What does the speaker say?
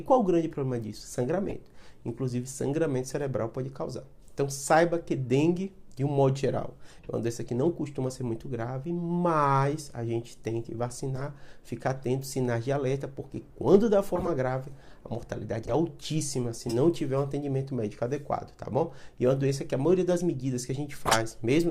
qual o grande problema disso? Sangramento. Inclusive, sangramento cerebral pode causar. Então, saiba que dengue de um modo geral. É uma doença que não costuma ser muito grave, mas a gente tem que vacinar, ficar atento, sinais de alerta, porque quando dá forma grave, a mortalidade é altíssima se não tiver um atendimento médico adequado, tá bom? E é uma doença que a maioria das medidas que a gente faz, mesmo